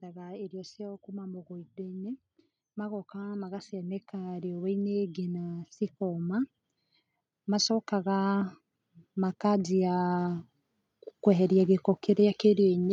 irio ciao kuma mũgũnda-inĩ, magoka magacianĩka riũa-inĩ ngina cikoma. Macokaga makanjia kweheria gĩko kĩrĩa kĩ irio-inĩ